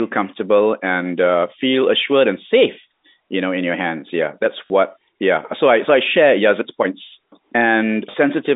comfortable and uh, feel assured and safe, you know, in your hands. Yeah, that's what. Yeah. So I so I share Yazid's points and sensitivity,